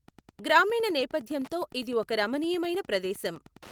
గ్రామీణ నేపథ్యంతో ఇది ఒక రమణీయమైన ప్రదేశం.